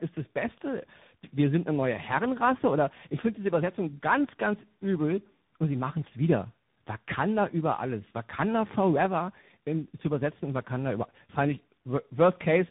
ist das Beste. Wir sind eine neue Herrenrasse oder ich finde diese Übersetzung ganz, ganz übel und sie machen es wieder. Wakanda über alles. Wakanda forever in, zu übersetzen in Wakanda über. Fand ich Worst Case